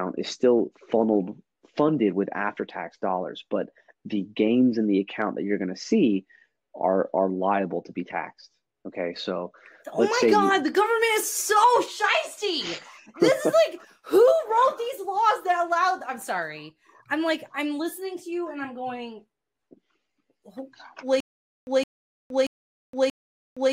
is still funneled funded with after-tax dollars but the gains in the account that you're going to see are are liable to be taxed Okay, so oh my god, you- the government is so shisty. This is like who wrote these laws that allowed? I'm sorry. I'm like I'm listening to you and I'm going, like,